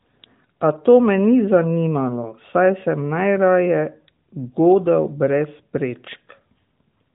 A to me ni zanimalo, saj sem najraje godel brez prečk.